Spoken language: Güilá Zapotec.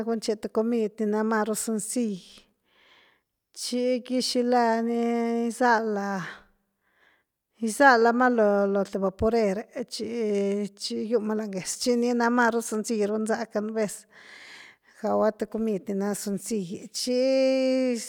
gunchea thy comid ni na maru sencill chi qui shilaa ni gyzalaa-gyzalaama lo-lo thy vaporere’ chi-chi gyumaa’ laany gez, chi ni na maru sencill runzaka nu vez gaua thy comid ni na sencilli’ chi